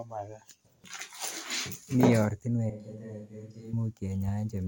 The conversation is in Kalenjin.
Mi ortinwek che terter cheimuch kenyae che